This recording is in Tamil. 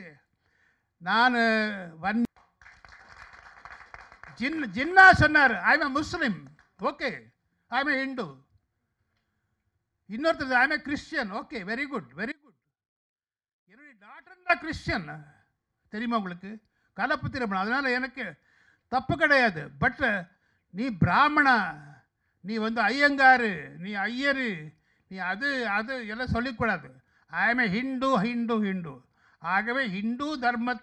நான் வன் ஜின் ஜின்னா சொன்னார் I am Muslim okay I am Hindu இன்னொருத்தர் I am a Christian okay very good very தான் கிறிஸ்டியன் தெரியுமா உங்களுக்கு கலப்பு திருமணம் அதனால் எனக்கு தப்பு கிடையாது பட் நீ பிராமணா நீ வந்து ஐயங்காரு நீ ஐயரு நீ அது அது எல்லாம் சொல்லிக்கூடாது I am a Hindu Hindu Hindu ஆகவே ஹிந்து தர்மத்தை